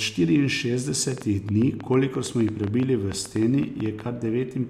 štiriinšestdesetih dni, kolikor smo jih prebili v steni, je kar